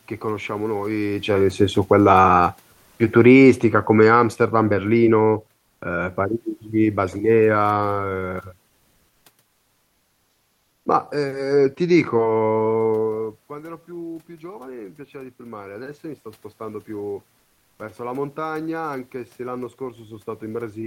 che conosciamo noi, cioè nel senso quella più turistica come Amsterdam, Berlino, eh, Parigi, Basilea. eh. Ma eh, ti dico, quando ero più, più giovane mi piaceva di più il mare, adesso mi sto spostando più verso la montagna, anche se l'anno scorso sono stato in Brasile,